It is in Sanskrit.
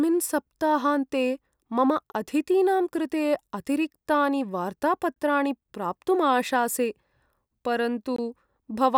सप्ताहान्ते मम अतिथीनां कृते अतिरिक्तानि वार्तापत्राणि प्राप्तुम् आशासे, परन्तु